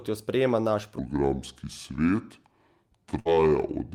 jo sprejema naš programski svet, traja od